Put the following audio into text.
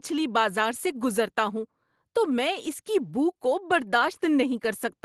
مچھلی بازار سے گزرتا ہوں تو میں اس کی بو کو برداشت نہیں کر سکتا۔